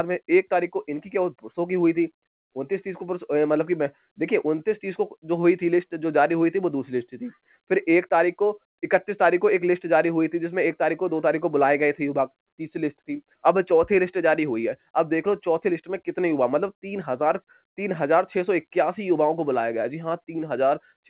बाद में एक तारीख को इनकी क्या पुरुषों की हुई थी उनतीस तीस को मतलब कि मैं देखिए उनतीस तीस को जो हुई थी लिस्ट जो जारी हुई थी वो दूसरी लिस्ट थी फिर एक तारीख को इकतीस तारीख को एक लिस्ट जारी हुई थी जिसमें एक तारीख को दो तारीख को बुलाए गए थे युवा तीसरी लिस्ट थी अब चौथी लिस्ट जारी हुई है अब देख लो चौथी लिस्ट में कितने युवा मतलब तीन हज़ार तीन हज़ार छः सौ इक्यासी युवाओं को बुलाया गया है जी हाँ तीन हज़ार